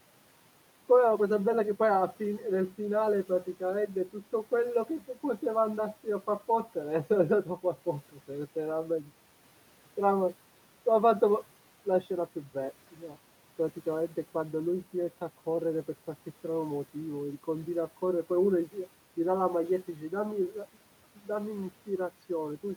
Poi la cosa bella è che poi alla fine, nel finale praticamente tutto quello che p- poteva andarsi a far fottere è andato a far fottere, cioè letteralmente. Trama, ha fatto la scena più bella, ma praticamente quando lui si mette a correre per qualche strano motivo, continua a correre, poi uno gli, gli dà la maglietta e dice dammi, la- dammi un'ispirazione, tu